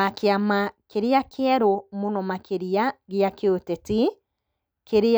kĩama kĩrĩa kĩerũ mũno makĩria gĩa kĩũteti, kĩrĩa